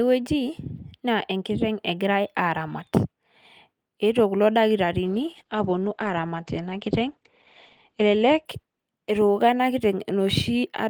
tenewueji naa enkiteng' egirai aramaat. Etoo kulo ldaktarini aponuu aramaat ana nkiteng'. Elelek etooko ana nkiteng' noshii